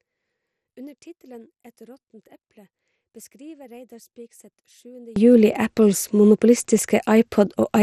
Under tittelen "Et råttent eple" beskriver Reidar Spigseth 7. juli Apples monopolistiske iPod- og